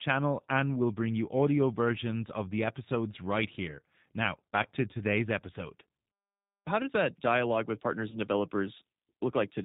channel and we'll bring you audio versions of the episodes right here. Now, back to today's episode. How does that dialogue with partners developers look like